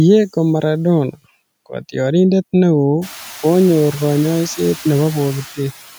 Diego Maradona :Kotiorindet neoo konyor konyoiset nebo bokitotet